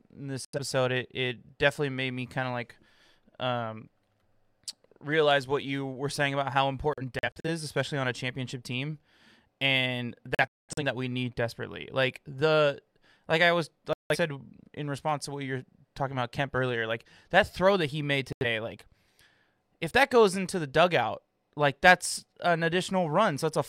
in this episode, it, it definitely made me kind of like um, realize what you were saying about how important depth is, especially on a championship team. And that's something that we need desperately. Like the like I was like said in response to what you're talking about Kemp earlier, like that throw that he made today, like if that goes into the dugout, like that's an additional run. So that's a